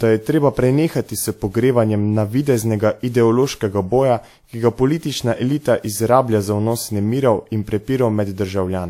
da je treba prenehati s pogrevanjem navideznega ideološkega boja, ki ga politična elita izrablja za vnos nemirov in prepirov med državljane.